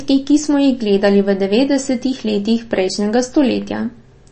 ki smo jih gledali v devetdesetih letih prejšnjega stoletja.